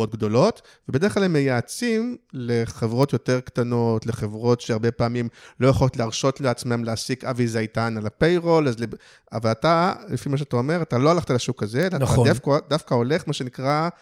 גדולות, ובדרך כלל הם מייעצים לחברות יותר קטנות, לחברות שהרבה פעמים לא יכולות להרשות לעצמם להעסיק אבי זייתן על הפיירול, אז... אבל אתה, לפי מה שאתה אומר, אתה לא הלכת לשוק הזה, אלא נכון. אתה דווקא, דווקא הולך, מה שנקרא...